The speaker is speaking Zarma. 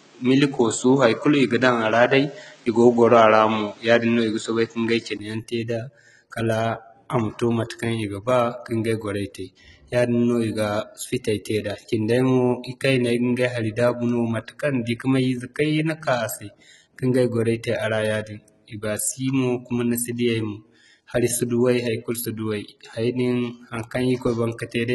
mili-koosu haikulu i ga daŋ a ra day, i go gwaro a ra mo yaadin no i ga soobay ka ɲgay cina yaŋ te da, kala a ma to matekaŋ i ga ba, ka ɲgay gwaray te. Yaadin no i ga fitay te da cinday mo ikaynay ga ɲgay hari daabu no, matekaŋ di ka mey ize kayyna ka a se ka ɲgay gwaray te a ra yaadin. I baasi mo, kuma ni si diyay mo hari si duway, haikulu si duway haidin, haŋkaŋ irikoy baŋ ka te